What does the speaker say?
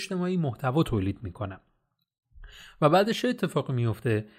اجتماعی محتوا تولید میکنم و بعدش اتفاق اتفاقی میفته